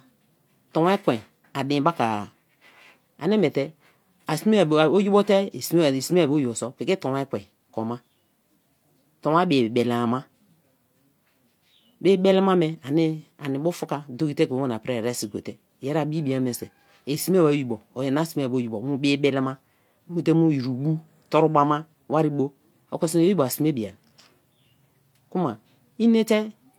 tonwan ekwen a din paka-a ani miete oyibote sme te. i sme ba oyibo so piki tonwan ekwen kuma, ton-wan bi beleama. Bi bele ma me ani bufuka dogi te ke wana pria eresi go te yeri a bie bra menise i sme bai oyibo or ina sme-a be oyi bo mu bi belema. mu te mu iri bu. usari bo. oko sme oyibo a sme binya kma inete